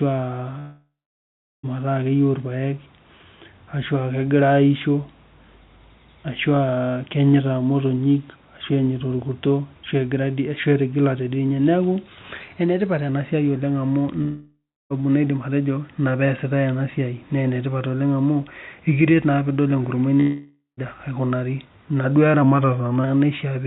aa ataa keyeu olpaek ashu aakegira aisho, ashu aa kenyata motonyik, ashu enyeta irkurto ashu etigalate dei ninye, naaku enetipat ena siai oleng amu naidim atojo ina peasitae ena siai, naa enetipat oleng amu ekiret naa piidol enkurumwa ino aikoja, aikunari, ina duo eramatata naa naishaa